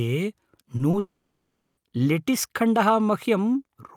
नूतनः लेटीस्खण्डः मह्यं